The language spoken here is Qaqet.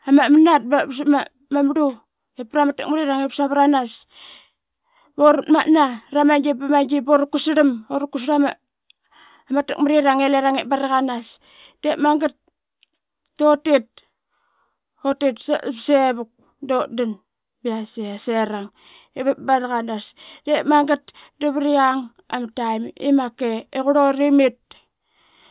ama nat ba sap ma marlu ip prama takmrirang savranas Burat matna brama gi bama gi dura kusarlam. Ura kusarle ama takmrirang i lirangebaraganas de magat dutit. utit ba sevuk dut dan ba yase serang ip baraqanas. De magat da vring ama taim imake i qurlut imit